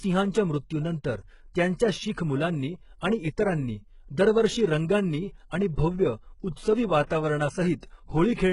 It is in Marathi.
रणजितसिंहांच्या मृत्यूनंतर, त्यांच्या शीख मुलांनी आणि इतरांनी, दरवर्षी रंगांनी आणि भव्य, उत्सवी वातावरणासहित होळी